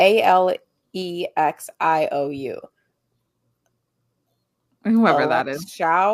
A L E X I O U. Whoever Alex that uh, is. Shao.